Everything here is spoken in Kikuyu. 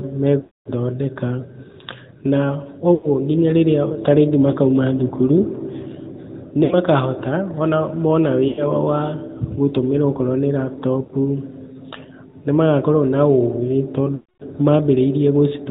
megũcithondeka, na ũguo nginya rĩrĩa ta rĩngĩ makauma thukuru, nĩmakahota onao mona wĩra wa gũtũmĩra okorwo nĩ laptop u, nĩmagakorwo na ũgĩ, tondũ mambĩrĩirie